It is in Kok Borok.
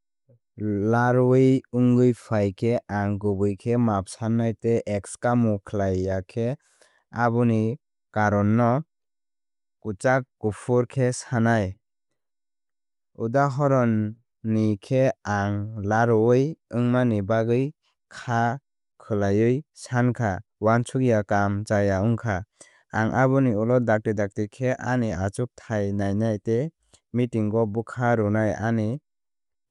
Laroui wngwi phai khe ang kubui khe maap sannai tei exckamo khlai ya khe aboni karon no kwchak kuphur khe sanai. Udhaharani khe ang laroui wngmani bagwi kha khwlaiwi sankha uansukya kam chaya wngkha. Ang aboni ulo dakti dakti khe ani achukthai nainai tei meetingo bwkha rwnai ani